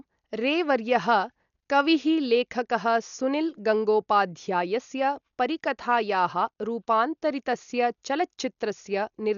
रे वर्यः कविः लेखकः सुनील् गङ्गोपाध्यायस्य परिकथायाः रूपान्तरितस्य चलच्चित्रस्य